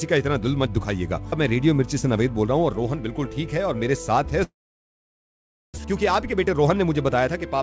का इतना दिल मत दुखाइएगा मैं रेडियो मिर्ची से नवेद बोल रहा हूँ और रोहन बिल्कुल ठीक है और मेरे साथ है क्योंकि आपके बेटे रोहन ने मुझे बताया था कि